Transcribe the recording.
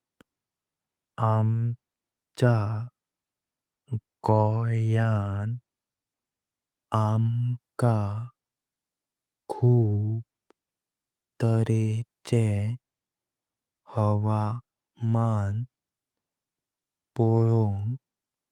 आमच्या गोंयांत आमका खूप प्रकारचें हावामान पालों